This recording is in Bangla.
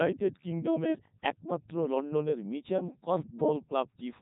ইউনাইটেড কিংডমের একমাত্র লন্ডনের মিচ্যাম কর্ফবল ক্লাবটি